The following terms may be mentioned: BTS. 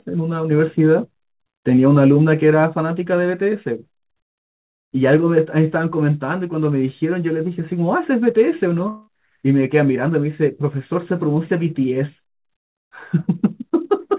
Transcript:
en una universidad, tenía una alumna que era fanática de BTS Y algo me est- estaban comentando y cuando me dijeron, yo les dije así como, ah, ese es BTS o no. Y me quedan mirando y me dice, profesor, se pronuncia BTS.